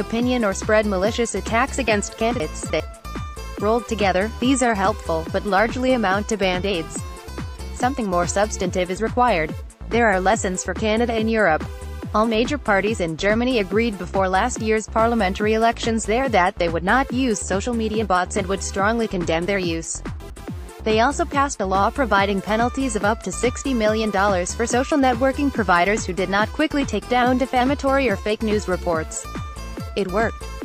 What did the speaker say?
opinion or spread malicious attacks against candidates. Rolled together, these are helpful, but largely amount to band-aids. Something more substantive is required. There are lessons for Canada and Europe. All major parties in Germany agreed before last year's parliamentary elections there that they would not use social media bots and would strongly condemn their use. They also passed a law providing penalties of up to $60 million for social networking providers who did not quickly take down defamatory or fake news reports. It worked.